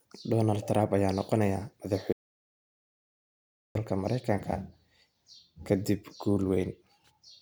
Donald Trump ayaa noqonaya madaxweynihii dalka Mareykanka kadib guul weyn.